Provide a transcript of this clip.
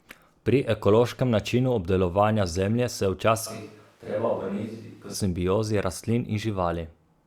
Pri ekološkem načinu obdelovanja zemlje se je včasih treba obrniti k simbiozi rastlin in živali.